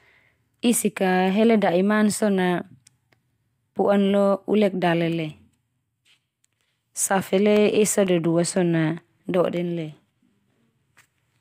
isik ka hele da'i man so na po'an lo ulek dale le save lai esa do dua so na doden le.